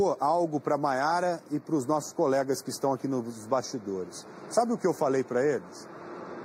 algo para Maiara e para os nossos colegas que estão aqui nos bastidores. Sabe o que eu falei para eles?